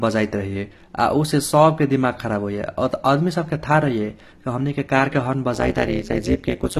बजाइत रहैये । आ उसे सबके दिमाग खराब होइये । अदमी सबके थाह रहैये कि हमनीके कारके हर्न बजाइतारी चाही जीपके